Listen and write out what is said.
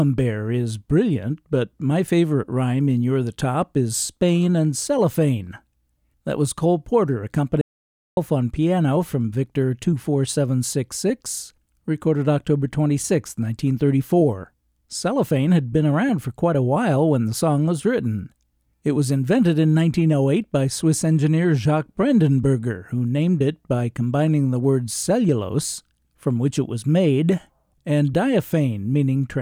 Camembert is brilliant, but my favorite rhyme in You're the Top is Spain and Cellophane. That was Cole Porter accompanying himself on piano from Victor 24766, recorded October 26, 1934. Cellophane had been around for quite a while when the song was written. It was invented in 1908 by Swiss engineer Jacques Brandenberger, who named it by combining the word cellulose, from which it was made, and diaphane, meaning